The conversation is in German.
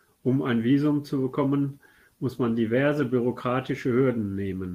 Um ein Visum zu bekommen, muss man diverse bürokratische Hürden nehmen.